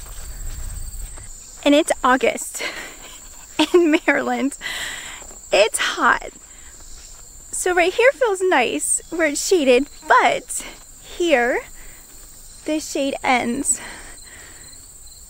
And it's August in Maryland. It's hot. So right here feels nice where it's shaded, but here the shade ends.